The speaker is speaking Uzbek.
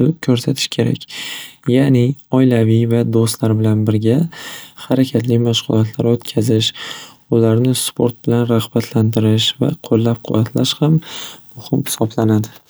qilib ko'rsatish kerak, ya'ni oilaviy va do'stlar bilan birga harakatli mashg'ulotlar o'tkazish ularni sport bilan rag'batlantirish va qo'llab quvvatlash ham muhim hisoblanadi.